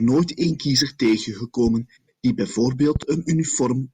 nooit één kiezer tegengekomen die bijvoorbeeld een uniform